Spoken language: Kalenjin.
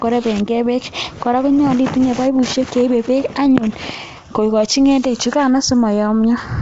matkorebengei bek koraa konyalu itinye baibushek anyun kokachin ngendek chukan koyamia